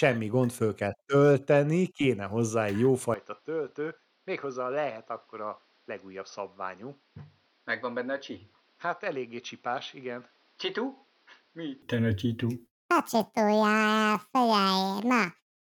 semmi gond föl kell tölteni, kéne hozzá egy jófajta töltő, méghozzá lehet akkor a legújabb szabványú. Megvan benne a csi? Hát eléggé csipás, igen. Csitu? Mi itten a csitu? A csituja, fejáért, na.